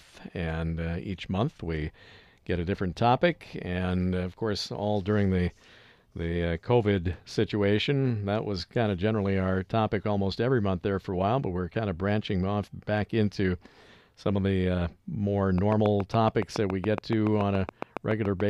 And uh, each month we get a different topic. And uh, of course, all during the the uh, COVID situation, that was kind of generally our topic almost every month there for a while, but we're kind of branching off back into some of the uh, more normal topics that we get to on a regular